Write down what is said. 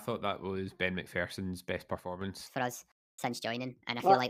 thought that was Ben McPherson's best performance for us since joining, and I feel like